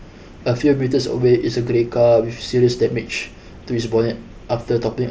a few metres away is a grey car with serious damage to its bonnet after toppling